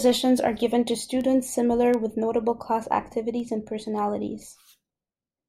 positions are given to students familiar with notable class activities and personalities.